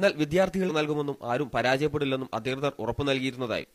എന്നാൽ വിദ്യാർത്ഥികൾക്ക് നൽകുമെന്നും ആരും പരാജയപ്പെടില്ലെന്നും അധികൃതർ ഉറപ്പു നൽകിയിരുന്നതായും